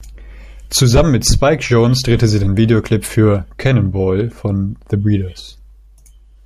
Zusammen mit Spike Jonze drehte sie den Videoclip für "Cannonball" von The Breeders.